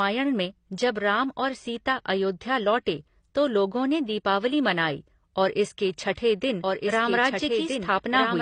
रामायण में जब राम और सीता अयोध्या लौटे तो लोगों ने दीपावली मनाई और इसके छठे दिन रामराज्य की स्थापना हुई।